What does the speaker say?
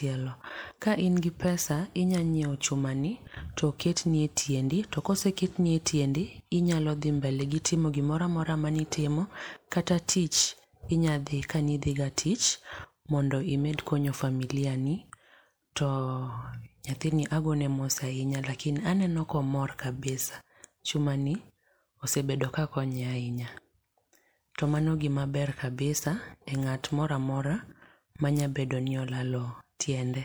tielo. Ka in gi pesa inyalo nyiewo chumani to ketni e tiendi, to ka oseketni e tiendi inyalo dhi mbele gi timo gimoro amora manitimo kata tich, inyalo dhi tich, inyalo dhi kane idhiga tich mondo imed konyo familia ni. To nyathini agoyo ne mos ahinya lakini aneno ka omor kabisa, chumani osebedo kakonye ahinya. To mano gima ber kabisa ne ng'at moro amora manyalo bedo ni olalo tiende.